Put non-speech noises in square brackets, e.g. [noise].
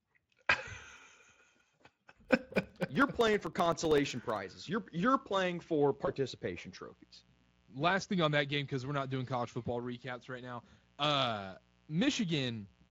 [laughs] you're playing for consolation prizes. You're you're playing for participation trophies. Last thing on that game because we're not doing college football recaps right now. Uh, Michigan.